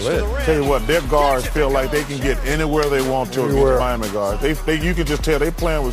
Lin. Tell you what, their guards feel like they can get anywhere they want to anywhere. against Miami guards. They, they, you can just tell they playing with